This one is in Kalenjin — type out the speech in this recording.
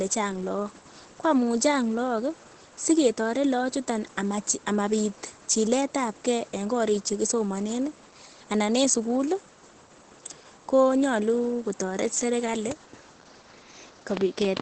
chang logog, ko amuun chang logog ko siketoret laachuton ama bit chiletabke en korik chekisomanen anan en sugul ih konyolu kotoret serigali